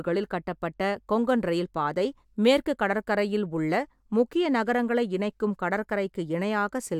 தொண்ணூறுகளில் கட்டப்பட்ட கொங்கன் ரயில் பாதை, மேற்கு கடற்கரையில் உள்ள முக்கிய நகரங்களை இணைக்கும் கடற்கரைக்கு இணையாக